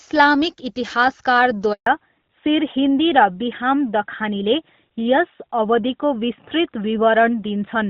Islamic इतिहासकारद्वय सिरहिन्दी र बिहामदखानीले यस अवधिको विस्तृत विवरण दिन्छन्।